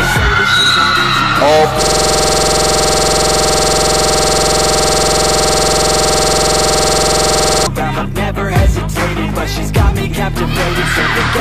Off around. I've never hesitated, but she's got me captivated. So the